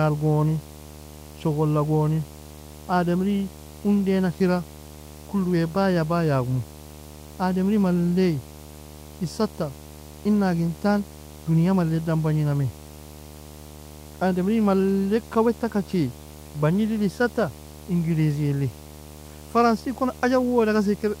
goni, shoghola goni, ademri undainekra kulu wae baya, baya, agmu. Ademri mallei issata inna agintan donia malledan bagniname, ademri malleka wettakachi bagnidil issata inglizili, fransikon ajwoda gasikir